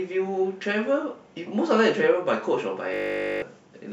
you travel most of the time you travel by coach or by you know